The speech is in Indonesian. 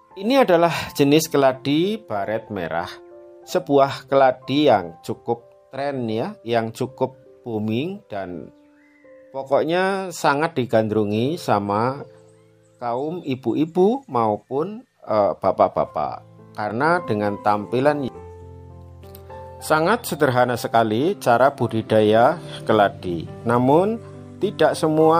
ini adalah jenis keladi baret merah. Sebuah keladi yang cukup tren ya, yang cukup booming dan pokoknya sangat digandrungi sama kaum ibu-ibu maupun eh, bapak-bapak. uh, Karena dengan tampilan sangat sederhana sekali cara budidaya keladi. Namun tidak semua